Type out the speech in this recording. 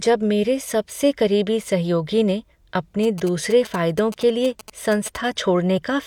जब मेरे सबसे करीबी सहयोगी ने अपने दूसरे फ़ायदों के लिए संस्था छोड़ने का